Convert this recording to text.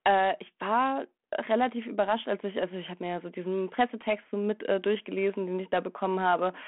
Äh, ich war relativ überrascht, als ich, also ich habe mir ja so diesen Pressetext so mit äh, durchgelesen, den ich da bekommen habe